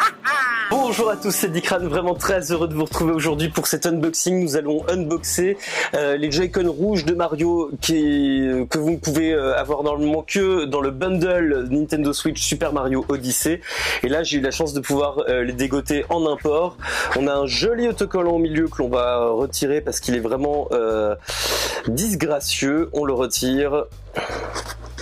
Bonjour à tous, c'est Dikran, vraiment très heureux de vous retrouver aujourd'hui pour cet unboxing. Nous allons unboxer euh, les Joy-Con rouges de Mario euh, que vous ne pouvez euh, avoir normalement que dans le bundle Nintendo Switch Super Mario Odyssey. Et là, j'ai eu la chance de pouvoir les dégoter en import. On a un joli autocollant au milieu que l'on va retirer parce qu'il est vraiment disgracieux. On le retire.